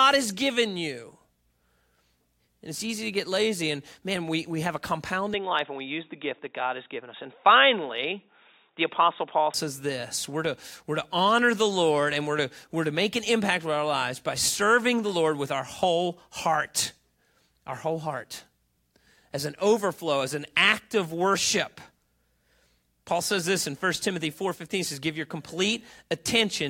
has given you. And it's easy to get lazy. And man, we, we have a compounding life and we use the gift that God has given us. And finally, the Apostle Paul says this we're to, we're to honor the Lord and we're to, we're to make an impact with our lives by serving the Lord with our whole heart. Our whole heart as an overflow, as an act of worship. Paul says this in 1 Timothy 4:15 says give your complete attention